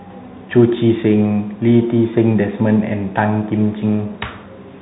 Chu Chee Seng Lee Ti Seng Desmond and Tan Kim Ching